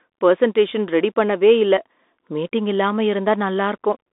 Presentation ready பண்ணவே இல்ல. Meeting இல்லாம இருந்தா நல்லா இருக்கும்